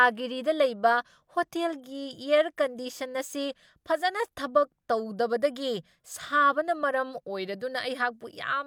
ꯌꯦꯂꯥꯒꯤꯔꯤꯗ ꯂꯩꯕ ꯍꯣꯇꯦꯜꯒꯤ air condition ꯑꯁꯤ ꯐꯖꯅ ꯊꯕꯛ ꯇꯧꯗꯕꯗꯒꯤ ꯁꯥꯕꯅ ꯃꯔꯝ ꯑꯣꯏꯔꯗꯨꯅ ꯑꯩꯍꯥꯛꯄꯨ ꯌꯥꯝꯅ